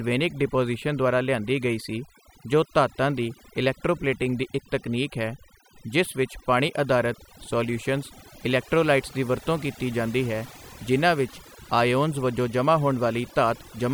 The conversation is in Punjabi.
ਗੈਲਵੇਨਿਕ ਡੀਪੋਜ਼ਸ਼ਨ ਦੁਆਰਾ ਲਿਆਂਦੀ ਗਈ ਸੀ, ਜੋ ਧਾਤਾਂ ਦੀ ਇਲੈਕਟ੍ਰੋਪਲੇਟਿੰਗ ਦੀ ਇੱਕ ਤਕਨੀਕ ਹੈ, ਜਿਸ ਵਿੱਚ ਪਾਣੀ ਅਧਾਰਿਤ ਸਾਲਿਯੂਸ਼ਨਜ਼ ਇਲੈਕਟ੍ਰੋਲਾਈਟਸ ਦੀ ਵਰਤੋਂ ਕੀਤੀ ਜਾਂਦੀ ਹੈ, ਜਿਨ੍ਹਾਂ ਵਿੱਚ ਆਇਓਨਜ਼ ਵਜੋਂ ਜਮ੍ਹਾ ਹੋਣ ਵਾਲੀ ਧਾਤ ਜਮ੍ਹਾ